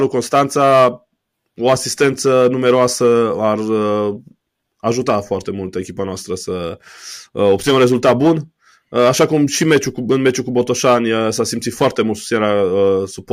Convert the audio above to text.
Constanța, o asistență numeroasă ar uh, ajuta foarte mult echipa noastră să uh, obțină un rezultat bun. Uh, așa cum și meciul cu, în meciul cu Botoșani uh, s-a simțit foarte mult susținerea uh,